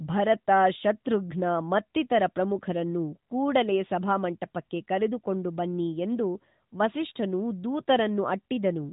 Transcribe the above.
ಭರತ ಶತ್ರುಘ್ನ ಮತ್ತಿತರ ಪ್ರಮುಖರನ್ನು ಕೂಡಲೇ ಸಭಾ ಮಂಟಪಕ್ಕೆ ಕರೆದುಕೊಂಡು ಬನ್ನಿ ಎಂದು ವಸಿಷ್ಠನು ದೂತರನ್ನು ಅಟ್ಟಿದನು